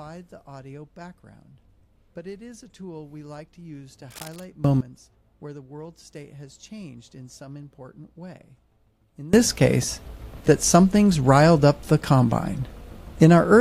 provide the audio background. But it is a tool we like to use to highlight moments where the world state has changed in some important way. In this case, that something's riled up the combine. In our